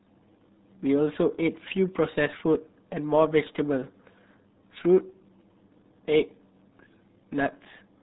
we also ate fewer processed food and more vegetable fruit eggs nuts